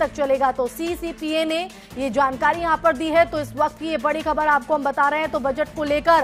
तक चलेगा तो सीसीपीए ने ये जानकारी यहां पर दी है तो इस वक्त की ये बड़ी खबर आपको हम बता रहे हैं तो बजट को लेकर